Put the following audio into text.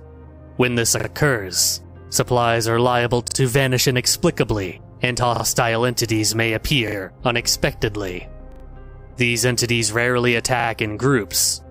When this occurs, supplies are liable to vanish inexplicably, and hostile entities may appear unexpectedly. These entities rarely attack in groups